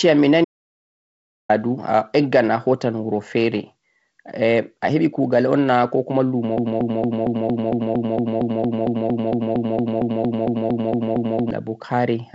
yam mi nani yaadu, a eggan a hootan wuro feere. Ah, a heɓi kuugal unnah?, 'ko kuma' luumaa Allah boo kare,